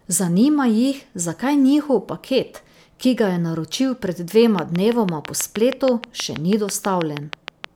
Zanima jih, zakaj njihov paket, ki ga je naročil pred dvema dnevoma po spletu, še ni dostavljen.